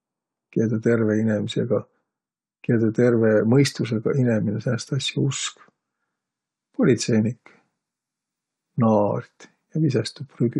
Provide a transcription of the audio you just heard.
kiä tuu terve inemisega, kiä tuu terve mõistusõga inemine säänest asja usk? Politseinik naard' ja visas' tuu